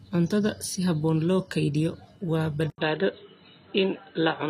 Cuntada si habboon loo kaydiyo waa badbaado in la cuno.